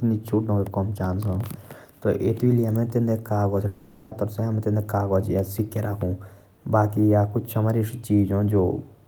तेंदे सिका